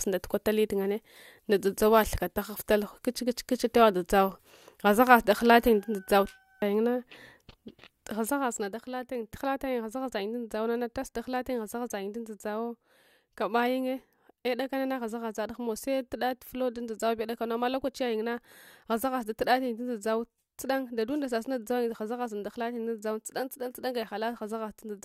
ndatat kwatralit ndanne nda dazadzawa rhuka taghuvtalo kuch kuch kuch atewa dzadzauwe ghazaghaze ta ghuvla tayun dun dzadzawe gayun na ghaza ghazna taghulal ayun daghulaltayun ghazaghazna tas daghuthatayun ghazaghazna dun dzadzawu kabayungye eh'dakanana ghazaghazaz humow sadudat fulo dun dzadzau bewu kudakanow toh'lokachiyayunnah ghaza ghaza budatayundun dzadzawe tsudan dadunda sasuna dzadzau ghazaghazunda chudatayun dun dzadzau tsudan tsudan unga hala dzagha dzagh dun